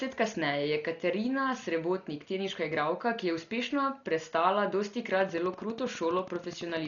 let kasneje je Katarina Srebotnik teniška igralka, ki je uspešno prestala dostikrat zelo kruto šolo profesionalizma.